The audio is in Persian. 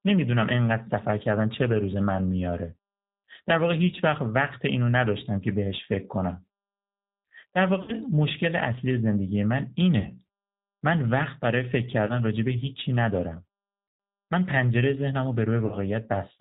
نمیدونم انقدر سفر کردن چه به روز من میاره در واقع هیچ وقت وقت اینو نداشتم که بهش فکر کنم در واقع مشکل اصلی زندگی من اینه من وقت برای فکر کردن راجع به هیچی ندارم من پنجره ذهنمو به روی واقعیت